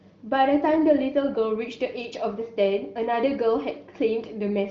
by the time the little girl reached the edge of the stand another girl had claimed the